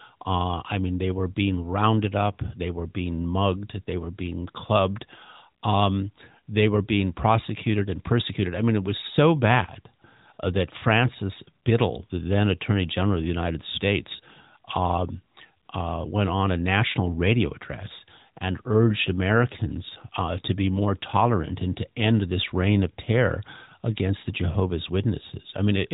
Uh, I mean, they were being rounded up, they were being mugged, they were being clubbed, um, they were being prosecuted and persecuted. I mean, it was so bad uh, that Francis Biddle, the then Attorney General of the United States, um, uh, went on a national radio address and urged Americans uh, to be more tolerant and to end this reign of terror against the Jehovah's Witnesses. I mean, it,